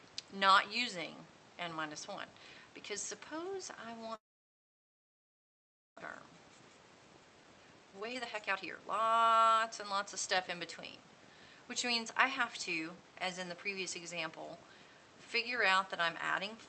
not using n minus 1. Because suppose I want term. Way the heck out here. Lots and lots of stuff in between. Which means I have to, as in the previous example, figure out that I'm adding